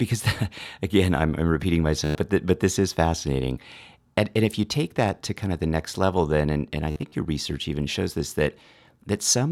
because again, I'm, I'm repeating myself, but, th- but this is fascinating. And, and if you take that to kind of the next level, then, and, and I think your research even shows this, that that some